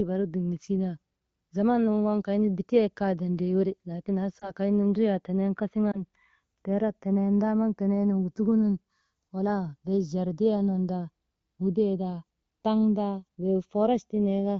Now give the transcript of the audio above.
barik dum nisii tan, zaman nun waŋ kaynu biteehek kati ndrii windri, laakin wasa kaynu ndriyaa tenen kasiŋan teerap tenee ndaamaŋ teneenuŋgu tukunun walaa waŋ bee zardien nun taa, ŋudee taa, bee taŋ taa, bee foorache ti nee kaa,